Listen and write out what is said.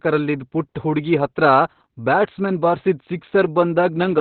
ಪ್ರೇಕ್ಷಕರಲ್ಲಿದ್ ಪುಟ್ಟ ಹುಡುಗಿ ಹತ್ರ ಬ್ಯಾಟ್ಸ್ಮನ್ ಬಾರ್ಸಿದ್ ಸಿಕ್ಸರ್ ಬಂದಾಗ್ ನಂಗ್